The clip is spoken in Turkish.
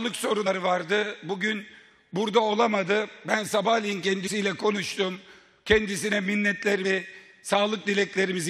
sorunları vardı. Bugün burada olamadı. Ben sabahleyin kendisiyle konuştum. Kendisine minnetlerimizi, sağlık dileklerimizi